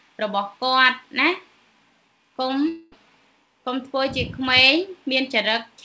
របស់គាត់ណាគុំគុំធ្វើជាក្មេងមានចរិតឆ